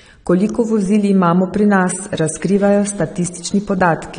Koliko vozil imamo pri nas, razkrivajo statistični podatki.